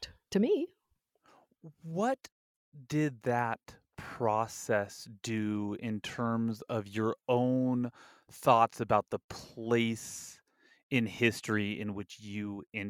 to me. What did that process do in terms of your own thoughts about the place in history in which you